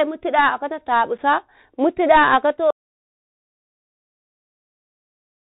mutiɗe a akata taƃusa mutide a akatoh